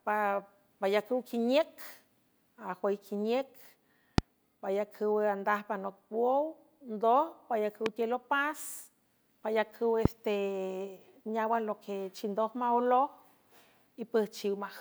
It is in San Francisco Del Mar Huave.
payacüw quiniüc ajoi quiniüc payacüw andaj banoc pwow ndoj payacüw tiel opas payacüw este neáwan loque chindoj maoeloj y püjchiw